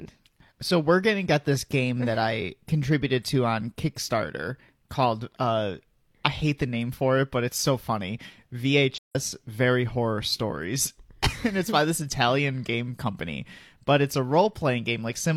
So we're getting get this game that I contributed to on Kickstarter called uh I hate the name for it, but it's so funny. VHS Very Horror Stories. and it's by this Italian game company, but it's a role-playing game like